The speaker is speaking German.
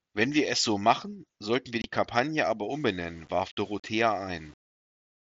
Wenn wir es so machen, sollten wir die Kampagne aber umbenennen, warf Dorothea ein.